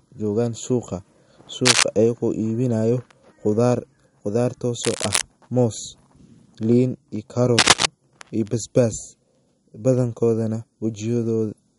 joogan suuqa, suuqa ayago ibinayan qodhar, qudhar taso ah mos, liin iyo caroto iyo basbas badhankodhana wijiyodha